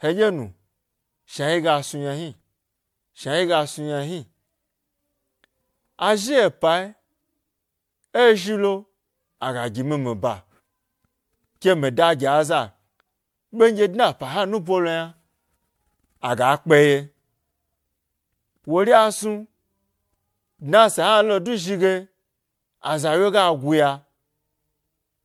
hedyi nu, shna yiga snu yna, hni, shna yiga snu yna hni a zhi ė pa, ė zhilo aga gimi mi ba ke mi da gi aza ɓe nɗye dna epa hna rubo lo yna ga kpeye woria snu dna esa hnato du zhi ye aza loye ga giula